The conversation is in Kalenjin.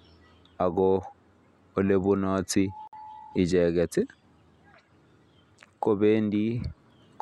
ako olebunoti bichu kobendi